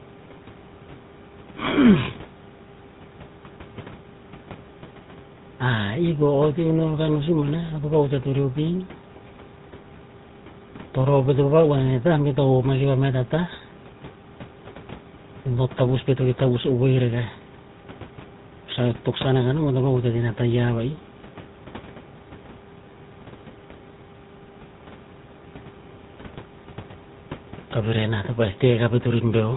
e ih koeh o'o eo to iuh no rakah nosih mana, a popo utet vurio pih, to rov pet eo pa pah oa nane tah me to hop vamet a ta tah, no tavus pe tove tavus ovo'e ragah. Sa toksan a gah no gano bata va utet inah taiah va'ih, kavireh nah to pa'eh te akah turin veo.